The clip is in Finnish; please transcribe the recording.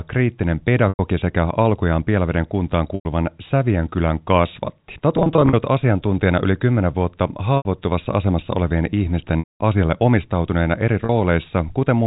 kriittinen pedagogi sekä alkujaan Pielaveden kuntaan kuuluvan Sävienkylän kasvatti. Tatu on toiminut asiantuntijana yli 10 vuotta haavoittuvassa asemassa olevien ihmisten asialle omistautuneena eri rooleissa, kuten muun